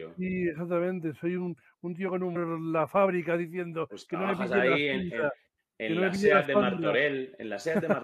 tío. Sí, exactamente. Soy un, tío con un por la fábrica diciendo pues que no le ahí en, en, en la SEAT de Martorell, en la SEAT de